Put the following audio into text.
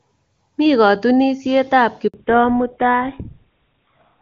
Mi katunisyet ap Kiptoo mutai.